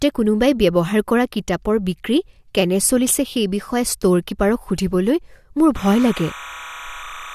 কোনোবাই ব্যৱহাৰ কৰা কিতাপৰ বিক্ৰী কেনে চলিছে সেই বিষয়ে ষ্ট'ৰ কীপাৰক সুধিবলৈ মোৰ ভয় লাগে।